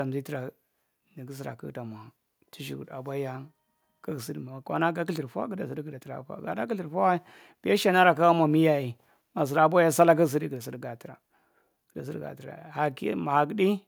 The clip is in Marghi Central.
titra nigi tisiraa kogta’mwa tishukudu abwahiya kug- sidi mwakwana ga kathir fwa guda sidi guda traakwa gadaa kothir fwa guda sidi guda traakwa gadaa kathir fwa’wae biya shan’nya ra kugae mwa mi yaye abwahiya salaa gi sidi gaa’tra gi sidi gaa’traya ma hag’tdi